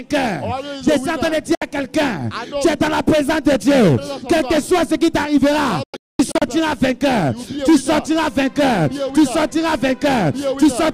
vainqueur. Je suis en dire à quelqu'un, tu es dans la présence de Dieu. Quel que soit ce qui t'arrivera, tu sortiras vainqueur. Tu sortiras vainqueur. Tu sortiras vainqueur. Tu